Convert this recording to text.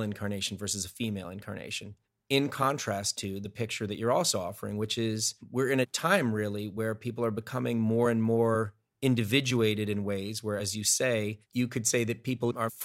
incarnation versus a female incarnation, in contrast to the picture that you're also offering, which is we're in a time really where people are becoming more and more individuated in ways where, as you say, you could say that people are